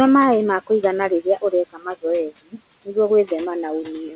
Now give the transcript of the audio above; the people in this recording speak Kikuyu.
maĩ ma kũigana rĩrĩa ũraeka mazoezi nĩguo gwĩthema ũnyihu.